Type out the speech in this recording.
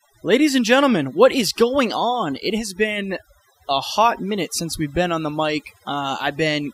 Ladies and gentlemen, what is going on? It has been a hot minute since we've been on the mic. Uh, I've been